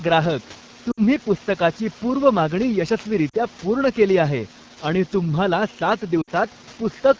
ग्राहक! तुम्ही पुस्तकाची पूर्व मागणी यशस्वीरित्या पूर्ण केली आहे आणि तुम्हाला सात दिवसांत पुस्तक